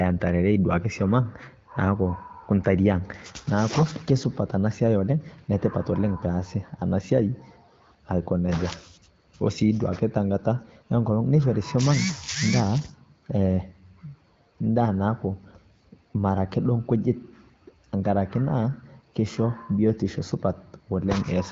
ayaa ntarerei duake suom ang' neaku ntariang' neaku keisupat anaa siai oleng' netipat oleng peasi anaa siai aiko nejaa osii duake tenkataa enkolong' neishorii suom ang' ndaa, ndaa naaku ara akee duo nkujit ng'arakee naa keisho biotishoo supat oleng'